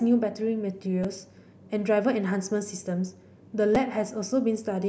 new battery materials and driver enhancement systems the lab has also been studying